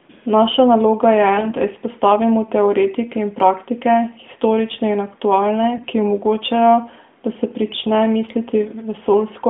Naša naloga je, da izpostavimo teoretike in praktike, historične in aktualne, ki omogočajo, da se prične misliti vesoljsko